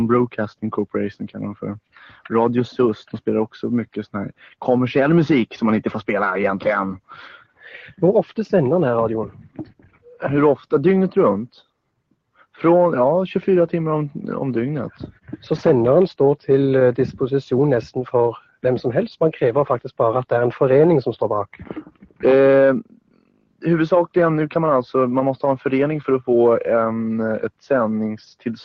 Broadcasting Corporation kallar de för. Radio SUS, de spelar också mycket sån här kommersiell musik som man inte får spela egentligen. Hur ofta sänder den här radion? Hur ofta? Dygnet runt. Från, ja, 24 timmar om, om dygnet. Så sändaren står till eh, disposition nästan för vem som helst? Man kräver faktiskt bara att det är en förening som står bak? Eh, huvudsakligen, nu kan man alltså, man måste ha en förening för att få en, ett sändningstillstånd.